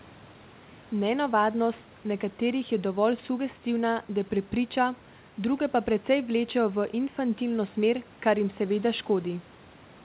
Nenavadnost nekaterih je dovolj sugestivna, da prepriča, druge pa precej vlečejo v infantilno smer, kar jim seveda škodi.